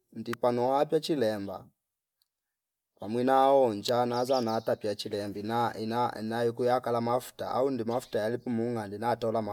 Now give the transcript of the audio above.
ndi panowape chilemba pamwima oo njanaza na ata pia chilembi na ina- inayokuyaka laka mafuta au ndi mafuta yale pumu ngande natola